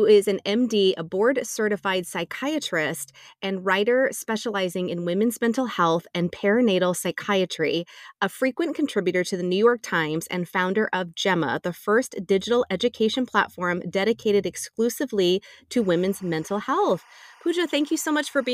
is an MD, a board certified psychiatrist and writer specializing in women's mental health and perinatal psychiatry, a frequent contributor to the New York Times and founder of GEMMA, the first digital education platform dedicated exclusively to women's mental health. Pooja, thank you so much for